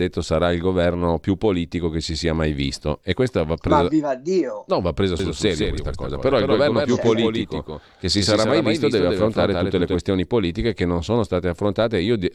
detto sarà il governo più politico che si sia mai visto. E questa va presa. Ma viva Dio! No, va presa sul serio questa cosa. Però il governo eh, più certo. politico che si sarà mai visto deve affrontare tutte le questioni politiche che non sono state affrontate. Io